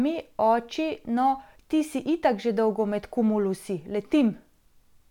oči, no, ti si itak že dolgo med kumulusi, letim!